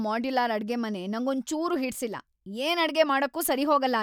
modular ಅಡ್ಗೆಮನೆ ನಂಗೊಂಚೂರೂ ಹಿಡ್ಸಿಲ್ಲ, ಏನ್‌ ಅಡ್ಗೆ ಮಾಡಕ್ಕೂ ಸರಿಹೋಗಲ್ಲ